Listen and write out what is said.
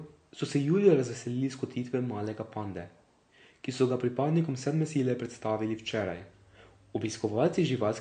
so se julija razveselili skotitve malega pande, ki so ga pripadnikom sedme sile predstavili včeraj, obiskovalci živalskega